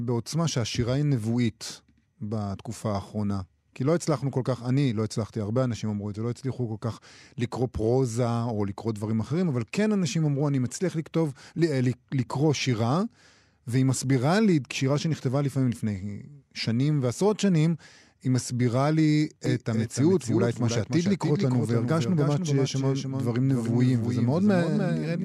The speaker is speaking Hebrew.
בעוצמה שהשירה היא נבואית בתקופה האחרונה. כי לא הצלחנו כל כך, אני לא הצלחתי, הרבה אנשים אמרו את זה, לא הצליחו כל כך לקרוא פרוזה או לקרוא דברים אחרים, אבל כן אנשים אמרו, אני מצליח לכתוב, אה, לקרוא שירה, והיא מסבירה לי, שירה שנכתבה לפעמים לפני שנים ועשרות שנים, היא מסבירה לי את המציאות ואולי את מה שעתיד לקרות לנו, והרגשנו במה שיש שם דברים נבואיים, וזה מאוד נראה לי